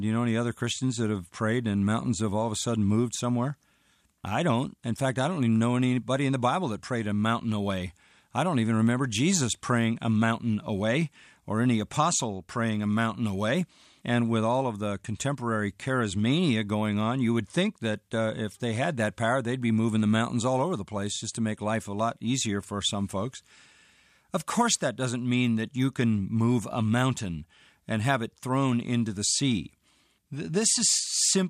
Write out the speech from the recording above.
do you know any other Christians that have prayed and mountains have all of a sudden moved somewhere? I don't. In fact, I don't even know anybody in the Bible that prayed a mountain away. I don't even remember Jesus praying a mountain away or any apostle praying a mountain away. And with all of the contemporary charismania going on, you would think that uh, if they had that power, they'd be moving the mountains all over the place just to make life a lot easier for some folks. Of course, that doesn't mean that you can move a mountain and have it thrown into the sea. This is simply